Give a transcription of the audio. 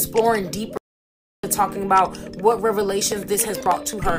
exploring deeper talking about what revelations this has brought to her.